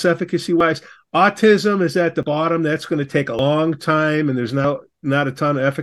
efficacy wise? autism is at the bottom that's going to take a long time and there's now not a ton of